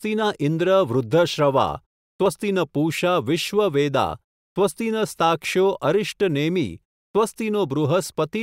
સ્વસ્તિના ઈન્દ્ર વૃઘ્ધશ્રવા સ્વસ્તિ ન પૂષા વિશ્વવેદા સ્વસ્તિ ન સ્તાક્ષ્યો અરિષ્ટનેમિ સ્વસ્તિનો